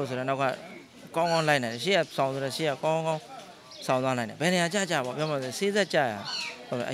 ုပ်ဆိုတော့နောက်ကကောင်းကောင်းလိုက်နိုင်တယ်ရှေ့ကဆောင်ဆိုတော့ရှေ့ကကောင်းကောင်းဆောင်သွားနိုင်တယ်ဘယ်နေရာကြကြပေါ့ပြောမှဆိုစေးဆက်ကြရဟုတ်လားအ